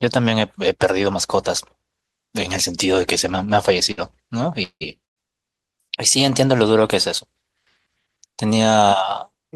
yo también he, he perdido mascotas en el sentido de que se me, han me han fallecido, ¿no? Y, y sí entiendo lo duro que es eso. Tenía...